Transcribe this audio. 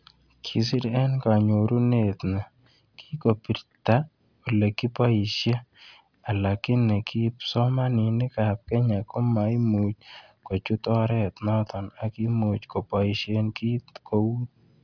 Kosir, eng kanyorunet ni, kokibijta olekiboshe, alakini kipsomaninkab Kenya komaimuch kochute oret noto ak imuch koboishe kito kou